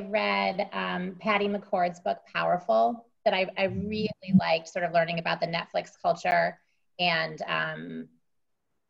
read um, Patty McCord's book, Powerful, that I, I, really liked, sort of learning about the Netflix culture and um,